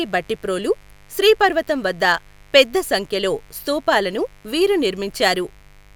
భట్టిప్రోలు, శ్రీ పర్వతం వద్ద పెద్ద సంఖ్యలో స్థూపాలను వీరు నిర్మించారు.